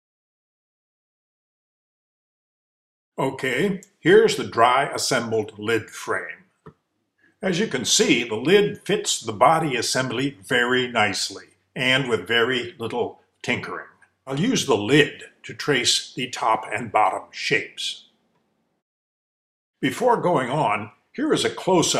Okay, here's the dry assembled lid frame. As you can see, the lid fits the body assembly very nicely and with very little tinkering. I'll use the lid to trace the top and bottom shapes. Before going on, here is a close-up